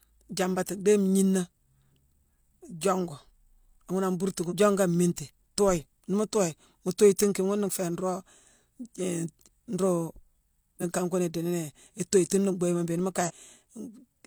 jaambati, dhééye ngniina jongu ghuuna an buurtu jongu an mmiinti, tooyi. Nii mu tooyi, mu thooyitiinki ghuuna nféé nroog nruu kan kune idii nini itoyitini bhuyima mbéé nii kaye